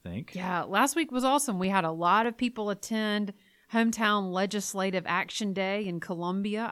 think. Yeah, last week was awesome. We had a lot of people attend Hometown Legislative Action Day in Columbia,